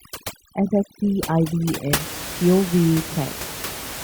S S T I B and G O V Tech